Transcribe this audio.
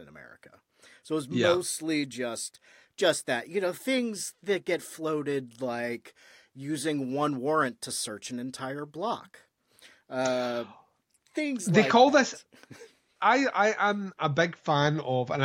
in America. So it was yeah. mostly just just that you know things that get floated like using one warrant to search an entire block. Uh, things they like call that. this. I, I am a big fan of, and